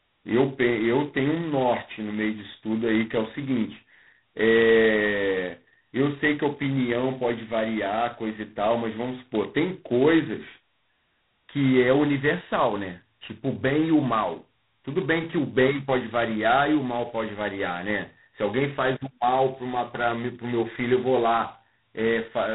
Eu, pe- eu tenho um norte no meio disso tudo aí, que é o seguinte: é, eu sei que a opinião pode variar, coisa e tal, mas vamos supor, tem coisas que é universal, né? Tipo o bem e o mal. Tudo bem que o bem pode variar e o mal pode variar, né? Se alguém faz o mal para o meu filho, eu vou lá é, fa-